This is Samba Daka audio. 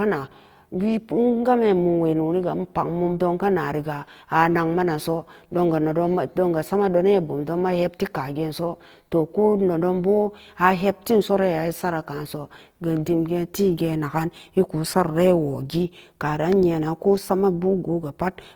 kana wii en-game mumwe noniga ipag mumdon kana en-game mumwe noniga inpag-mumdon kanariga anagma nanso donganedon donga somadone bumdon-ma hepti ka'a ge'enso to ko nedonbo haheptinso iya isara ka'anso dimgeen ti iku soro-ran iwogi koran nyenan koh samabu samabu go'o-ga pot